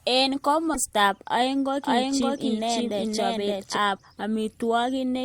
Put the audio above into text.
Eng kimosta ab aeng kokichp inendet chobet ab amitwokik